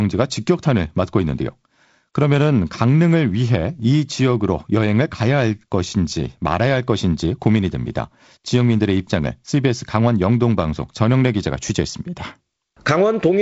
경제가 직격탄을 맞고 있는데요. 그러면은 강릉을 위해 이 지역으로 여행을 가야 할 것인지 말아야 할 것인지 고민이 됩니다. 지역민들의 입장을 CBS 강원 영동방송 전영래 기자가 취재했습니다. 강원 동해안